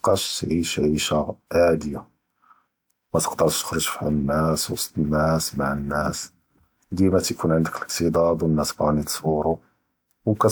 ת’עיש ע’ישה עאדיה, מת’קדרש ת’חר’ג כחאל אלנאס ויסת אלנאס ו מ’ע אלנאס, ו דימה תיכ’ון ע’נדך אלאקט’ד’אז ו אלנאס בג’ין יתצ’ורו ו